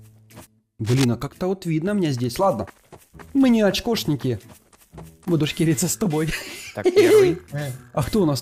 Блин, а как-то вот видно мне здесь. Ладно, мы не очкошники. Буду шкериться с тобой. Так, первый. А кто у нас